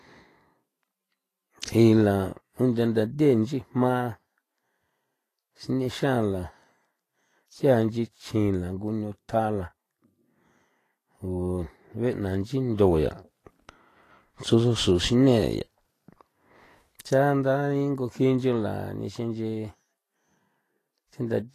Ila nde ndathe nchi jma sine xala siaa nchi xila ngo nuthjala gu n'uena nchi ntho yaa susu sine ya chanda ingu jii nchola nixinchi sindathee